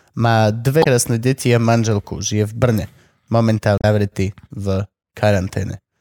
Má dve prekrásne deti a manželku. Žije v Brne. Momentálne zavretý v karanténe.